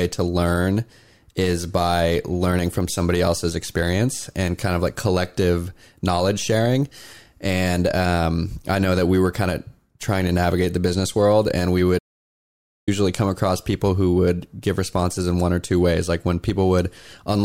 to learn is by learning from somebody else's experience and kind of like collective knowledge sharing. And um, I know that we were kind of trying to navigate the business world, and we would usually come across people who would give responses in one or two ways. Like when people would